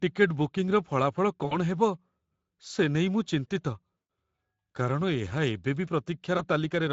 ticket ବୁକିଂର ଫଳାଫଳ କ'ଣ ହେବ, ସେ ନେଇ ମୁଁ ଚିନ୍ତିତ, କାରଣ ଏହା ଏବେ ବି ପ୍ରତୀକ୍ଷା ତାଲିକାରେ